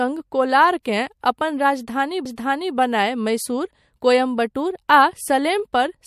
गङ्ग कोलारकेँ अपन राजधानी बनाय मैसूर, कोयंबटूर, आ सलेम पर